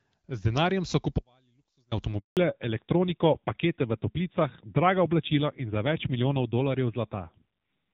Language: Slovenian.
Z denarjem so kupovali avtomobile, elektroniko, pakete v toplicah, draga oblačila in za več milijonov dolarjev zlata.